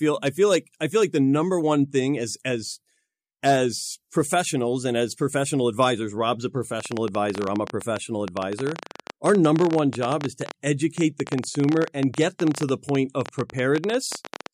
feel I feel like I feel like the number one thing as as as professionals and as professional advisors, Rob's a professional advisor, I'm a professional advisor. Our number one job is to educate the consumer and get them to the point of preparedness.